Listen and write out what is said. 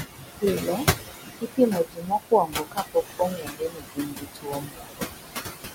Pile, ipimo ji mokwongo kapok ong'ere ni gin gi tuwo moro.